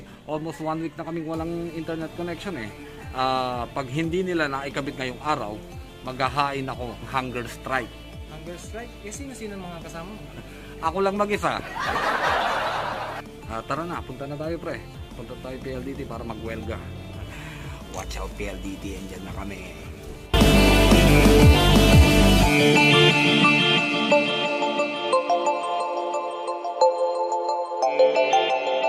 almost one week na kaming walang internet connection eh. Uh, pag hindi nila naikabit ngayong araw, maghahain ako hunger strike. Hunger strike? Eh sino-sino mga kasama ako lang mag-isa. uh, tara na, punta na tayo pre. Punta tayo PLDT para magwelga. Watch out PLDT, andyan na kami.